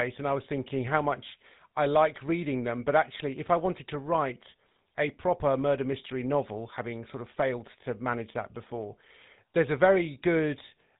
and i was thinking how much i like reading them but actually if i wanted to write a proper murder mystery novel having sort of failed to manage that before there's a very good